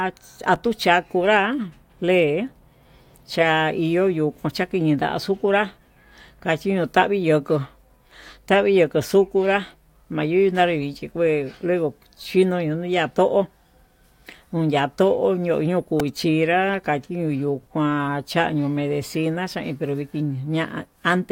atuu chakonrá le'e chaiyo yuu chaki nii ta'á axukunra tachiño'o tavii yokó tavii yoko xukunrá ayuuna navichi kué, chino nuni ya'a to'ó uun ya'a to'o uñii ñuu chinrá aya kachi nuu yuu kuanchí chañuu medicina kanuu yikii ña'a ante